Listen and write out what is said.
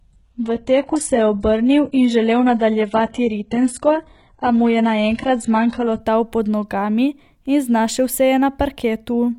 V teku se je obrnil in želel nadaljevati ritensko, a mu je naenkrat zmanjkalo tal pod nogami in znašel se je na parketu.